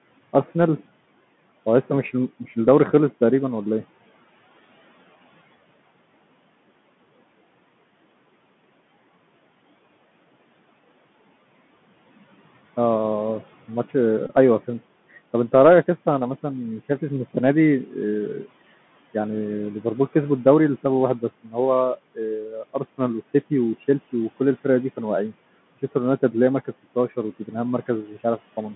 ارسنال هو لسه مش مش الدوري خلص تقريبا ولا ايه اه ماتش ايوه فهمت طب انت رايك لسه انا مثلا شايف ان السنه دي آه، يعني ليفربول كسبوا الدوري لسبب واحد بس ان هو آه، ارسنال والسيتي وتشيلسي وكل الفرق دي كانوا واقعين مانشستر يونايتد اللي هي مركز 16 وتوتنهام مركز مش عارف